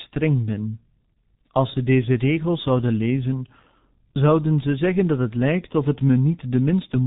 streng ben. Als ze deze regels zouden lezen, zouden ze zeggen dat het lijkt of het me niet de minste